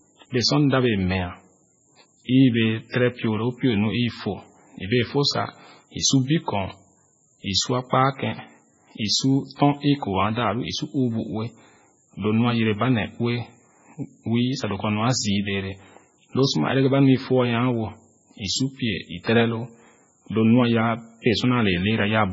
bee sor m da béé meah ü bèè tere pie loo pio nu e ifo i bee fo sa i su bü kɔɔn i su akpaa kén i su dɔn e i kɔɔ aa da lu i su ɔɔ bu ue lo nɔa yere ba nee ue ue wü sa doo kɔ mɛ nu azü lɛɛlɛ lo sa ana ɛgere ba nu i fo anyan wo isu pie itere loo lo nua aya pèè sor naale ae lɛɛra yaa